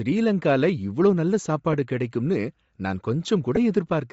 ஸ்ரீ லங்கால இவ்ளோ நல்ல சாப்பாடு கிடைக்கும்னு நான் கொஞ்சம் கூட எதிர்பார்க்கல!